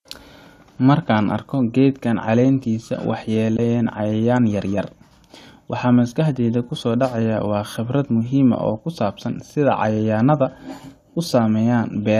Marka aan arko geedkan caleentiisa ay waxyeeleeyeen cayayaanno yaryar, waxa maskaxdayda ku soo dhacaya khibrad muhiim ah oo ku saabsan sida cayayaannada u saameeyaan